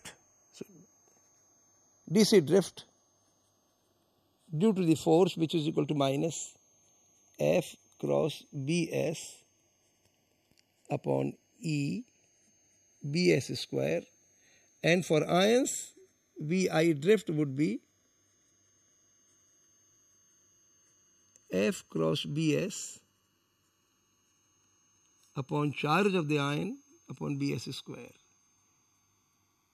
So, DC drift due to the force which is equal to minus F cross Bs upon E Bs square and for ions Vi drift would be F cross Bs upon charge of the ion upon Bs square.